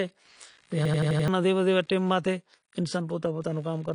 نوں